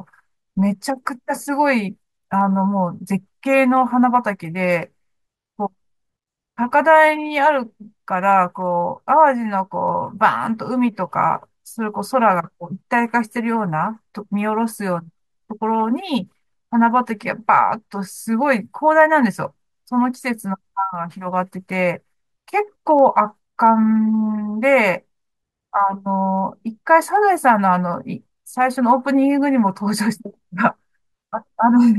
めちゃくちゃすごい、あの、もう絶景の花畑で、こう、高台にあるから、こう、淡路のこう、バーンと海とか、それこそ空がこう一体化してるような、と見下ろすようなところに、花畑がバーっとすごい広大なんですよ。その季節の花が広がってて、結構圧巻で、あの、一回、サザエさんのあの、い最初のオープニングにも登場したことがあ、あるんで